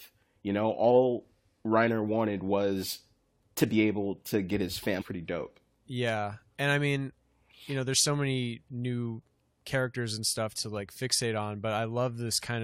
You know, all Reiner wanted was to be able to get his family pretty dope. Yeah. And I mean, you know, there's so many new characters and stuff to like fixate on, but I love this kind